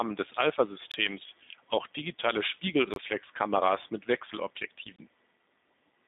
des Alpha-Systems auch digitale Spiegelreflexkameras mit Wechselobjektiven.